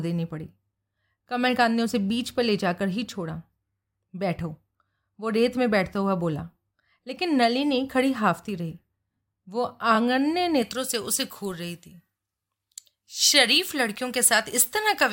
देनी पड़ी कमलकांत ने उसे बीच पर ले जाकर ही छोड़ा बैठो वो रेत में बैठता हुआ बोला लेकिन नलिनी खड़ी हाफती रही वो आंगन्य नेत्रों से उसे घूर रही थी शरीफ लड़कियों के साथ इस तरह का